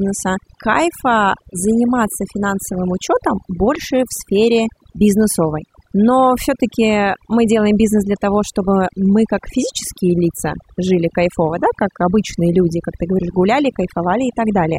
бизнеса, кайфа заниматься финансовым учетом больше в сфере бизнесовой. Но все-таки мы делаем бизнес для того, чтобы мы как физические лица жили кайфово, да, как обычные люди, как ты говоришь, гуляли, кайфовали и так далее.